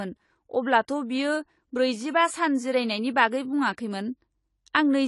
अब्लाथ' बियो ब्रैजिबा सान जिरायनायनि बागै बुङाखैमोन! आं